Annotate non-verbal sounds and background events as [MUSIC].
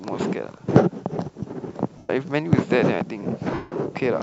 more scared ah [NOISE] but if Man-U is there then I think [NOISE] okay